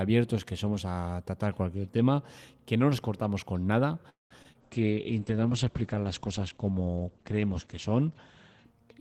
abiertos que somos a tratar cualquier tema, que no nos cortamos con nada, que intentamos explicar las cosas como creemos que son.